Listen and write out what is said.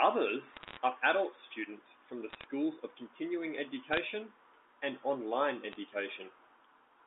others are adult students from the schools of Continuing Education and Online Education.